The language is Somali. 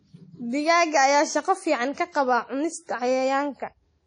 Digaagga ayaa shaqo fiican ka qaba cunista cayayaanka.